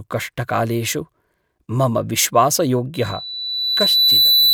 कष्टकालेषु मम विश्वासयोग्यः कश्चिदपि